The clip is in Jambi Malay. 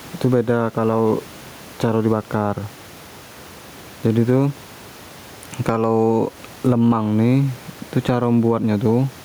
tu beda kalau caro di bakar jadi tu kalau lemang ni tu caro buat nyo tu